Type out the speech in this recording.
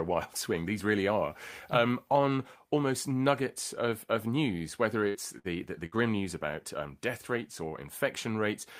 a wild swing. These really are um, on almost nuggets of, of news, whether it's the, the, the grim news about um, death rates or infection rates,